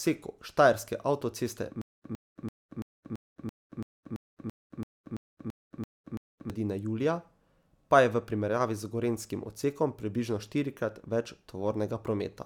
odseku štajerske avtoceste sredine julija, pa je v primerjavi z gorenjskim odsekom približno štirikrat več tovornega prometa.